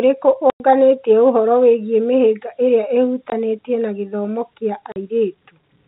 kĩrĩkũ ũũnganĩtie ũhoro wĩgiĩ mĩhĩnga ĩrĩa ĩhutanĩtie na gĩthomo kĩa airĩtu?